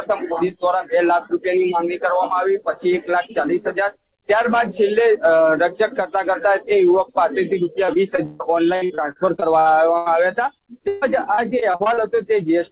પ્રથમ પોલીસ દ્વારા બે લાખ રૂપિયાની માંગણી કરવામાં આવી પછી એક લાખ ચાલીસ હજાર ત્યારબાદ છેલ્લે રક્ષક કરતા કરતા તે યુવક પાસેથી રૂપિયા વીસ હજાર ઓનલાઈન ટ્રાન્સફર કરવામાં આવ્યા હતા તેમજ આ જે અહેવાલ હતો તે